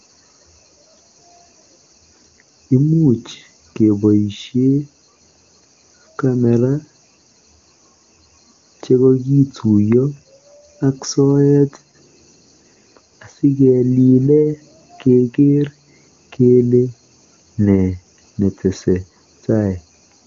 Imuch keboisie kamera chekakituiyo ak soet asikelile keker kele ne netesetai.